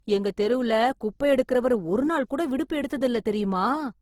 எங்க தெருல குப்பை எடுக்குறவர் ஒரு நாள் கூட விடுப்பு எடுத்தது இல்ல தெரியுமா?